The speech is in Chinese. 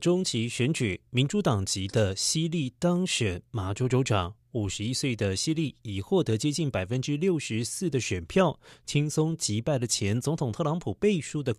中期选举，民主党籍的希利当选麻州州长。五十一岁的希利已获得接近百分之六十四的选票，轻松击败了前总统特朗普背书的